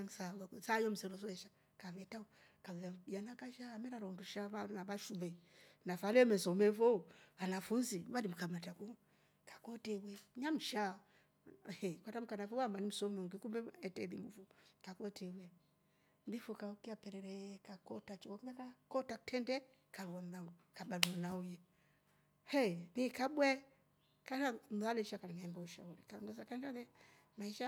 ngisaakulye saa yo msero so esha kavetra kalolya kijana kasha amerara undusha vana vashule nafe alemesome fo vanafunshi vali mkamatra ku, kakootra iwe namshaa ehe katrambuka nave we shaamba ni msomi mwiingi kumbe etre elimu fo kakootra iwe mlifu kaukya pereree kootra chowo kilya kakootra kitrende karua mlango kabamwa naho he, he! Ni ikabwa ndo- ngasha ngane ombaa ushauri, kanga le maisha